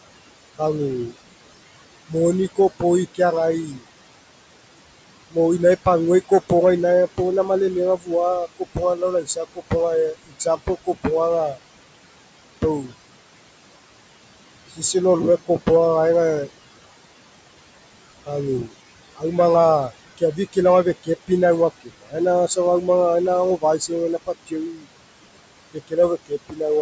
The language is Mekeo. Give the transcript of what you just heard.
kagu moni kopoi keagai mo inae paguai kopoga inne pau gaina malelega fua kopoga aga lau laisa kopoga example kopoga aga pau seasonal work kopoga gae aga kagu u maga keafi'i kelao gae fekepinauga keoma gaina fekelao feke pinauga